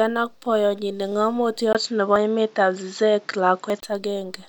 ak boyotnyi ne ng'amotiot nebo emet ab Czech lakwet agenge